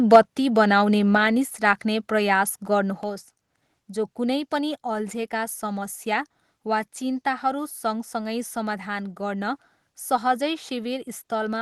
बत्ती बनाउने मानिस राख्ने प्रयास गर्नुहोस् जो कुनै पनि अल्झेका समस्या वा चिन्ताहरू सँगसँगै समाधान गर्न सहजै शिविरस्थलमा